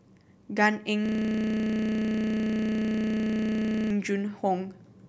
Gan Eng Jing Jun Hong